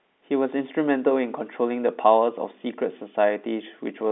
he was instrumental in controlling the powers of secret societies which were